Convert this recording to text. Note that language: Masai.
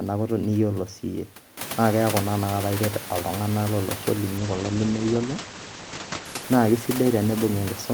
ena kutuk niyiolo siye, naake eeku naa inakata iret iltung'anak lolosho linyi kulo lemeyiolo. Naa kesidai tenibung'i enkisuma